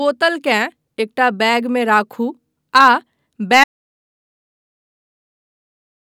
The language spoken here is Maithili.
बोतलकेँ एकटा बैगमे राखू आ